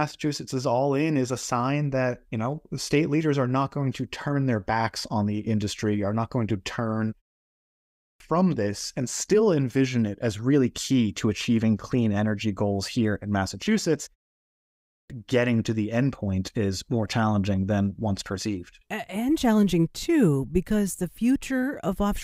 Massachusetts is all in is a sign that, you know, state leaders are not going to turn their backs on the industry, are not going to turn from this and still envision it as really key to achieving clean energy goals here in Massachusetts getting to the end point is more challenging than once perceived. And challenging too, because the future of offshore